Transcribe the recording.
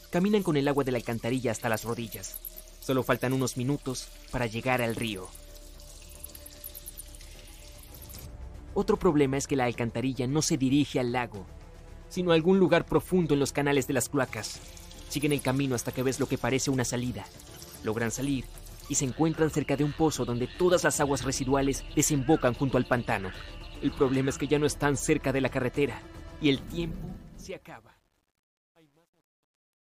Caminan con el agua de la alcantarilla hasta las rodillas. Solo faltan unos minutos para llegar al río. Otro problema es que la alcantarilla no se dirige al lago, sino a algún lugar profundo en los canales de las cloacas. Siguen el camino hasta que ves lo que parece una salida. Logran salir y se encuentran cerca de un pozo donde todas las aguas residuales desembocan junto al pantano. El problema es que ya no están cerca de la carretera y el tiempo se acaba. Hay más mosquitos en el aire,